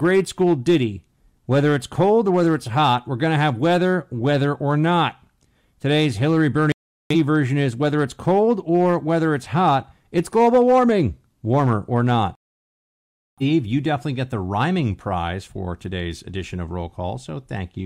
grade school ditty. Whether it's cold or whether it's hot, we're going to have weather, whether or not. Today's Hillary Bernie version is whether it's cold or whether it's hot, it's global warming, warmer or not. Steve, you definitely get the rhyming prize for today's edition of Roll Call, so thank you